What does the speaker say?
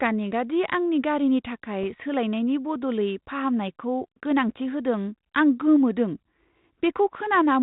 मेकानिकआ दि आंनि गारिनि थाखाय सोलायनायनि बदलै फाहामनायखौ गोनांथि होदों, आं गोमोदों। बेखौ खोनाना